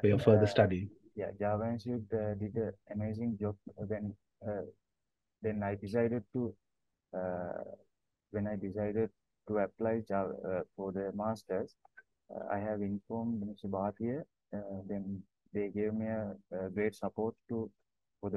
for your further uh, study? Yeah, Java Institute uh, did an amazing job. Then then I decided to when I decided to apply Java, uh, for the masters. Uh, I have informed Mr. Bhatia. Uh, then they gave me a, a, great support to for